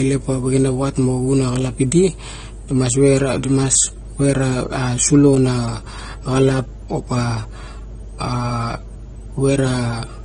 elep avexe navat ma uxun alap idi mas vue di mas vue ra sulo na axalap opa a vue ra